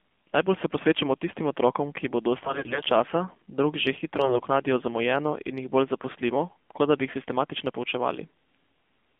Najbolj se posvečamo tistim otrokom, ki bodo ostali dlje časa, drugi že hitro nadoknadijo zamujeno in jih bolj zaposlimo, kot da bi jih sistematično poučevali.